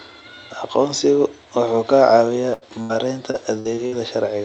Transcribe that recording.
Aqoonsigu wuxuu ka caawiyaa maaraynta adeegyada sharciga.